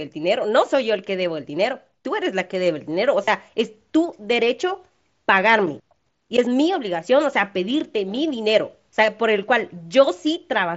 el dinero? No soy yo el que debo el dinero. Tú eres la que debe el dinero. O sea, es tu derecho pagarme. Y es mi obligación, o sea, pedirte mi dinero. O sea, por el cual yo sí trabajé